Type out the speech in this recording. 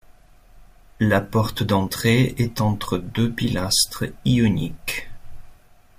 La porte d’entrée est entre deux pilastres ioniques.